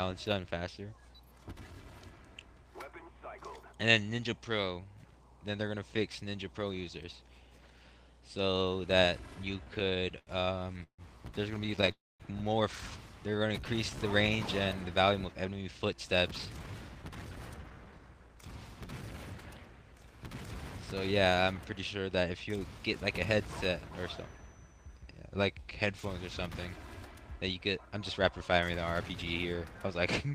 challenge done faster and then Ninja Pro. Then they're gonna fix Ninja Pro users, so that you could. Um, there's gonna be like more. they're gonna increase the range and the volume of enemy footsteps. So yeah, I'm pretty sure that if you get like a headset or so, like headphones or something, that you could. I'm just rapid firing the RPG here. I was like,